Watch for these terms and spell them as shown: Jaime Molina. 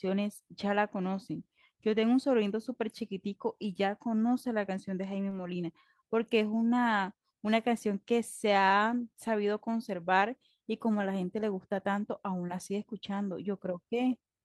generaciones ya la conocen. Yo tengo un sobrino súper chiquitico y ya conoce la canción de Jaime Molina, porque es una, una canción que se ha sabido conservar y como a la gente le gusta tanto, aún la sigue escuchando. Yo creo que